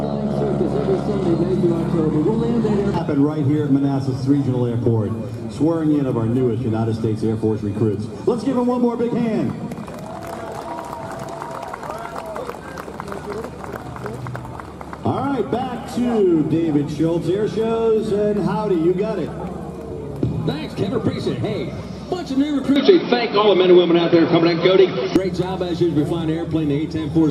Happened right here at Manassas Regional Airport, swearing in of our newest United States Air Force recruits. Let's give them one more big hand. All right, back to David Schultz, Air Shows, and howdy, you got it. Thanks, Kevin it. Hey, bunch of new recruits. We thank all the men and women out there coming in. Cody, great job as usual. We're flying airplane, the A-10-4's